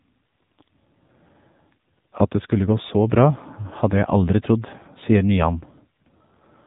At det skulle gå så bra, hadde jeg aldri trodd, sier Nyan.